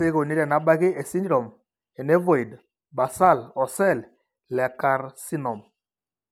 eikoni tenebaki esindirom eNevoid basal ocell lecarcinom?